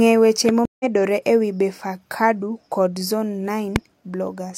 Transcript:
Ng'e weche momedore e wi Befeqadu kod Zone9 Bloggers.